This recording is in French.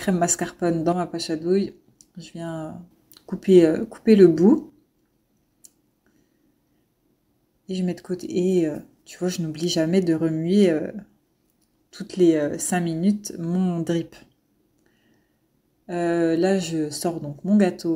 crème mascarpone dans ma poche à douille, je viens couper, couper le bout et je mets de côté et tu vois, je n'oublie jamais de remuer euh, toutes les 5 euh, minutes mon drip. Euh, là, je sors donc mon gâteau